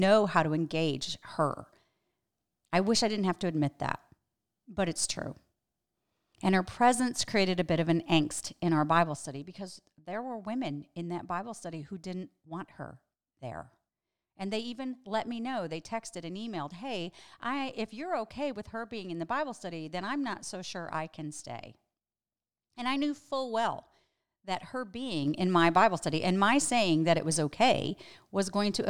know how to engage her. I wish I didn't have to admit that, but it's true. And her presence created a bit of an angst in our Bible study because there were women in that Bible study who didn't want her there. And they even let me know. They texted and emailed, "Hey, I if you're okay with her being in the Bible study, then I'm not so sure I can stay." And I knew full well that her being in my Bible study and my saying that it was okay was going to